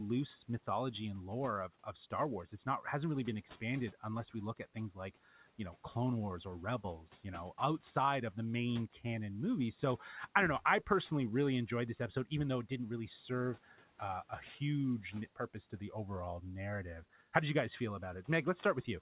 loose mythology and lore of, of Star Wars. It's not hasn't really been expanded unless we look at things like, you know, Clone Wars or Rebels, you know, outside of the main canon movies. So I don't know. I personally really enjoyed this episode, even though it didn't really serve uh, a huge purpose to the overall narrative. How did you guys feel about it, Meg? Let's start with you.